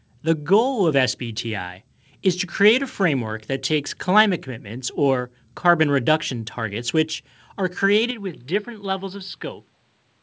The goal of SBTI is to create a framework that takes climate commitments or carbon reduction targets, which are created with different levels of scope,